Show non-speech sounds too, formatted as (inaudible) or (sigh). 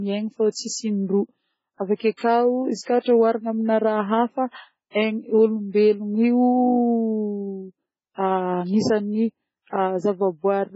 miegny fô tsisy in-droa, avy akeo koà izy koà ôhatra oharigna amin'ny raha hafa egna a-olombelogno io (hesitation) agnisany (hesitation) zava-boary